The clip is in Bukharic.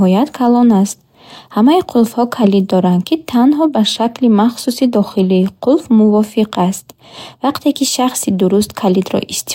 ниҳоят калон аст. Ҳамаи қулфҳо калид доранд, ки танҳо ба шакли махсуси дохилии қулф мувофиқ аст. Вақте ки шахси дуруст калидро